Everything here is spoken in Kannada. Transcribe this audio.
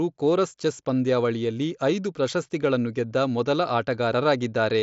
ಕೋರಸ್ ಚೆಸ್ ಪಂದ್ಯಾವಳಿಯಲ್ಲಿ ಐದು ಪ್ರಶಸ್ತಿಗಳನ್ನು ಗೆದ್ದ ಮೊದಲ ಆಟಗಾರರಾಗಿದ್ದಾರೆ.